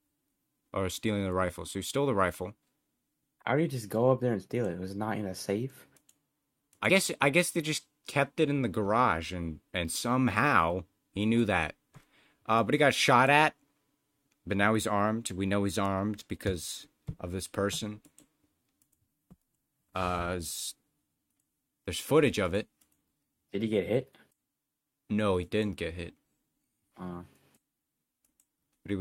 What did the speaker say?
or stealing the rifle. So he stole the rifle. How do you just go up there and steal it? It was not in a safe. I guess I guess they just kept it in the garage and and somehow he knew that. Uh, but he got shot at. But now he's armed. We know he's armed because of this person. Uh, there's footage of it. Did he get hit? No, he didn't get hit. Uh. But he